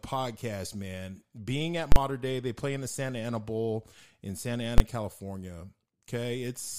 podcast, man, being at Mater Dei, they play in the Santa Ana Bowl in Santa Ana, California. Okay. It's